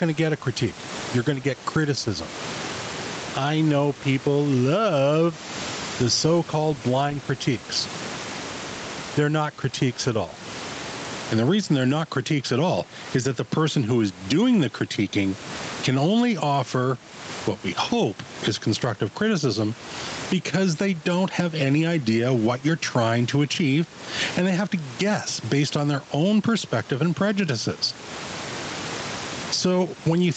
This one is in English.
going to get a critique. You're going to get criticism. I know people love the so called blind critiques. They're not critiques at all. And the reason they're not critiques at all is that the person who is doing the critiquing can only offer what we hope is constructive criticism because they don't have any idea what you're trying to achieve and they have to guess based on their own perspective and prejudices. So when you